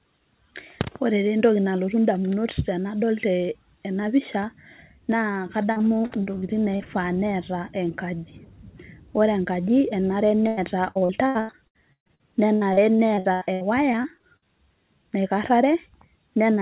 Ore taa entoki nalotu damunot tenadol tena pisha naa kadamu intokitin naifaa neeta enkaji, ore enkaji enare neeta oltaa, nenare Neeta ewaya naikarrare, nenare